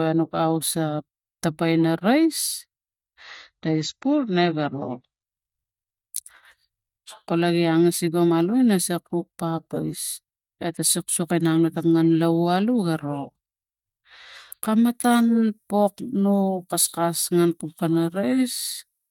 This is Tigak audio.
ba nuk avus a tapa ina rais ta ispul ne garo kulau gi angasik imalu ina sak kuk papais eta suksuk inang ga mata alu ga ro kam matan pok nuk kaskas ngan pukana rais